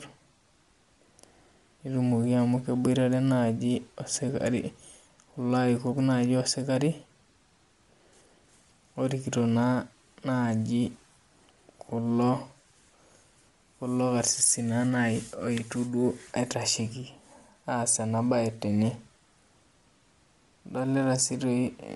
netumoki amu keetai nai osikarii orkito nai naji kulo karisis oetuo duo aponu aitasheki enabae tene adolta si toi